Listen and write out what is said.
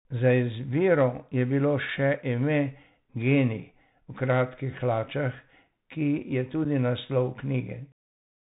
Na izbiro je bilo še ime Genij v kratkih hlačah, ki je tudi naslov knjige.